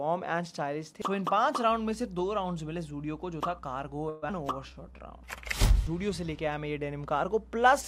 Baum and stylish थे तो इन पांच राउंड में से दो राउंड मिले जूडियो को जो था cargo and over round studio से लेके आया मैं ये डेनिम कार को प्लस सात सौ